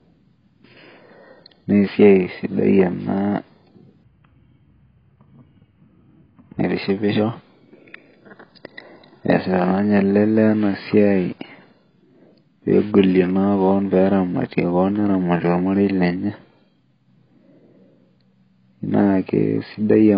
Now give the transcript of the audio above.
naa esiai sidai ena naitishipisho eesita naa ele lee ena siai pee egolie kewon neramatie olmarei lenye, naa kisidai